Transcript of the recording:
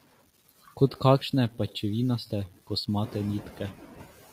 Kot kakšne pajčevinaste, kosmate nitke.